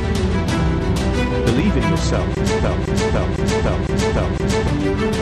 believe in yourself is